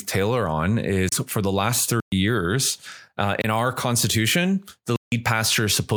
Taylor, on is for the last 30 years uh, in our constitution, the lead pastor is supposed